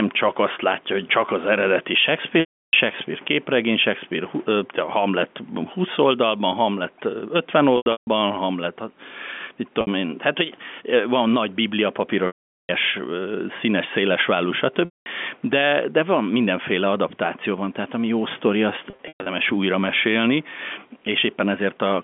csak azt látja, hogy csak az eredeti Shakespeare, Shakespeare képregény, Shakespeare Hamlet 20 oldalban, Hamlet 50 oldalban, Hamlet, mit tudom én, hát hogy van nagy Biblia papíros teljes, színes, szélesválú, stb., de, de van mindenféle adaptáció van, tehát ami jó sztori, azt érdemes újra mesélni, és éppen ezért a